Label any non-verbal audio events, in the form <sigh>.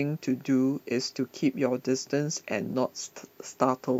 thing to do is to keep your distance and not <unintelligible> startle